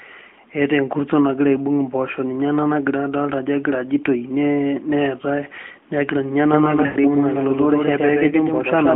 eta enkurto nagira aibung' mpoosho ninye ena nagira ajo aitoi, neetae ninye ena nagira aibung' naa kelotu re oshiake peku kepuonu mpoosho